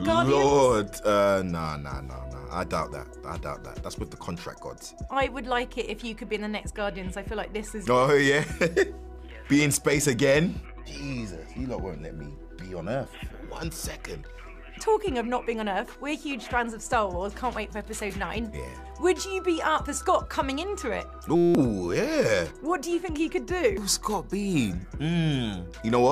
Guardians? Lord, uh, nah, nah, nah, nah. I doubt that. I doubt that. That's with the contract gods. I would like it if you could be in the next Guardians. I feel like this is. Oh, yeah. Be in space again? Jesus, you lot won't let me be on Earth for one second. Talking of not being on Earth, we're huge fans of Star Wars. Can't wait for episode 9. Yeah. Would you be up for Scott coming into it? Ooh, yeah. What do you think he could do? Scott Bean. Hmm. You know